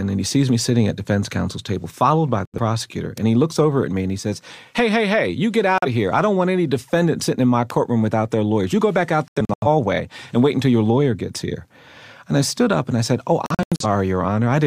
and he sees me sitting at defense counsel's table, followed by the prosecutor. And he looks over at me and he says, Hey, hey, hey, you get out of here. I don't want any defendant sitting in my courtroom without their lawyers. You go back out there in the hallway and wait until your lawyer gets here. And I stood up and I said, Oh, I'm sorry, Your Honor. I